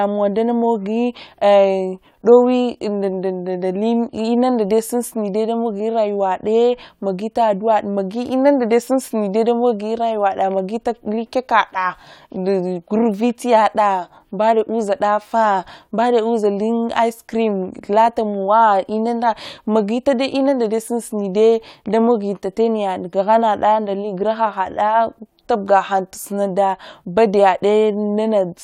dow nunda sunsuni damogiyo unrayuwade magitu aɗɗu’ aɗ mogibu ununde sunsuni damogi rayuwada magikakade ghunvita yada, uzadaffah, mbade awamnuzavice cream lata mun vaya inana mogintinunda damog emertain yadda ndad gurahadd tubgahade tusuneta had birthday yadde